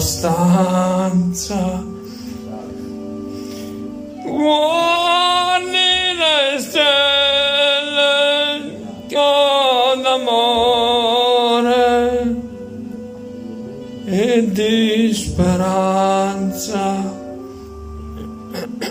stanza, guardi le stelle che e di speranza.